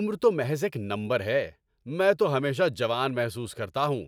عمر تو محض ایک نمبر ہے۔ میں تو ہمیشہ جوان محسوس کرتا ہوں۔